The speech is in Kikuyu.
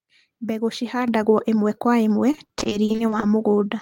Mbegucihandagwo ĩmwe kwa imwe tĩrinĩ wa mũgũnda.